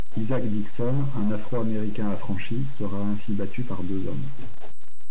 Isaac Dixon, un afro-américain affranchi sera ainsi battu par deux hommes.